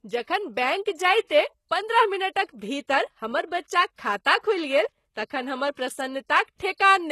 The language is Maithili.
जखन बैंक जाइते पन्द्रह मिनटक भीतर हमर बच्चाक खाता खुलि गेल तखन हमर प्रसन्नताक ठेकान